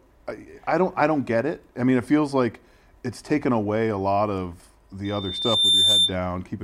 I, I don't I don't get it. I mean, it feels like it's taken away a lot of the other stuff with your head down, keeping